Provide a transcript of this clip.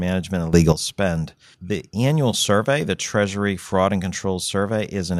management, and legal spend. The annual survey, the Treasury Fraud and Controls Survey, is in